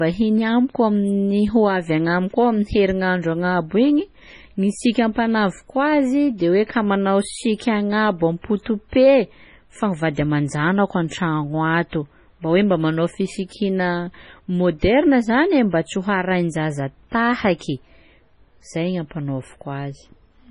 vahiny amiko amin'ny ho avy agn'amiko ao amin'ny herignandro agnabo igny, ny siky ampanaoviko azy de hoe ka manao siky agnabo ampoto-pe fa ny vady aman-janako an-tragno ato, mba hoe mba manao fisikina maoderina zany e mba tsy ho harahin-jaza tahaky, zay gny ampanaoviko azy.